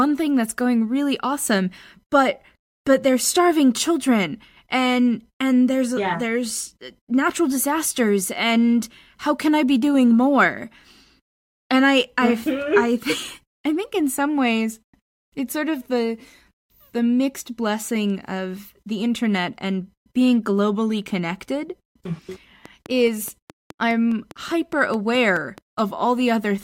one thing that's going really awesome, but but they're starving children and and there's yeah. there's natural disasters and how can I be doing more? And I I mm-hmm. I I think in some ways it's sort of the the mixed blessing of the internet and being globally connected is I'm hyper aware of all the other